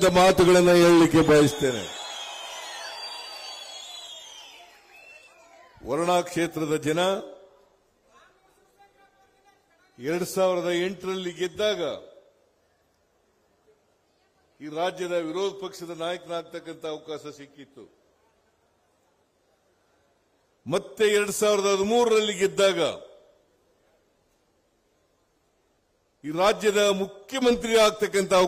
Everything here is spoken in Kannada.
ಮಾತುಗಳನ್ನು ಹೇಳಲಿಕ್ಕೆ ಬಯಸ್ತೇನೆ ವರುಣಾ ಕ್ಷೇತ್ರದ ಜನ ಎರಡ್ ಸಾವಿರದ ಎಂಟರಲ್ಲಿ ಗೆದ್ದಾಗ ಈ ರಾಜ್ಯದ ವಿರೋಧ ಪಕ್ಷದ ನಾಯಕನಾಗ್ತಕ್ಕಂಥ ಅವಕಾಶ ಸಿಕ್ಕಿತ್ತು ಮತ್ತೆ ಎರಡ್ ಸಾವಿರದ ಹದಿಮೂರರಲ್ಲಿ ಗೆದ್ದಾಗ ಈ ರಾಜ್ಯದ ಮುಖ್ಯಮಂತ್ರಿ ಆಗ್ತಕ್ಕಂಥ